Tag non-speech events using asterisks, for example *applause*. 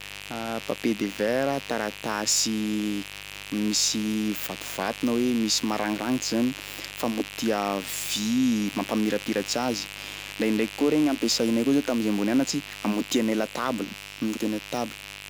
*hesitation* Papier de vert a, taratasy misy vatovato na hoe misy maragniragnitsy zany, famotià vy mampamirapiratsy azy, indraindraiky koa regny ampiasainay koa zao tamin'izahay mbô nianatry hamotianay la table, hamotianay table.